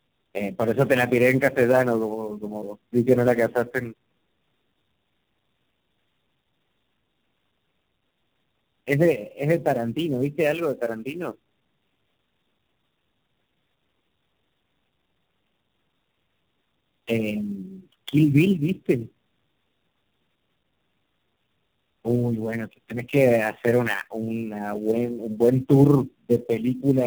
Eh, por eso te la tiré en castellano, como, como vi que no la casaste. Es de, es de Tarantino, ¿viste algo de Tarantino? Em, Kill Bill, ¿viste? Uy, bueno, te- tenés que hacer una, una buen, un buen tour de películas